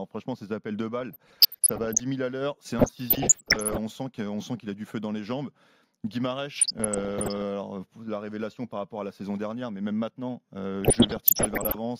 franchement, ses appels de balles, ça va à 10 000 à l'heure, c'est incisif, on sent qu'on sent qu'il a du feu dans les jambes. Guimarèche, la révélation par rapport à la saison dernière, mais même maintenant, jeu vertical vers l'avant,